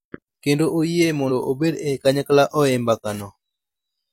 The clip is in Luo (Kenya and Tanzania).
kendo oyie mondo obed e kanyakla o e mbakano.